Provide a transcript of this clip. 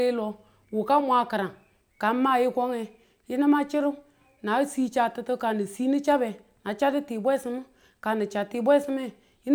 lo wuka mwa kiran kang ma yikinge yinu mang chiru na si chabtutu kang ni si ni chabe a chadu ti bwesimu yinu